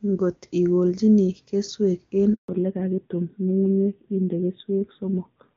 Ngot ikoljini keswek eng olekakitum nyung'unyek inde keswek somok